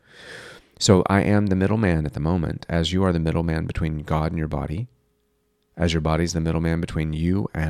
So, I am the middleman at the moment, as you are the middleman between God and your body, as your body's the middleman between you